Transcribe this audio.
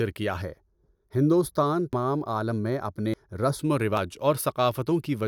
کیا ہے۔ ہندوستان تمام عالم میں اپنے رسم و رواج اور ثقافتوں کی